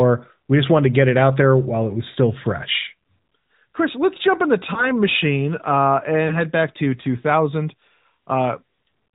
We just wanted to get it out there while it was still fresh. Chris, let's jump in the time machine uh, and head back to 2000 uh,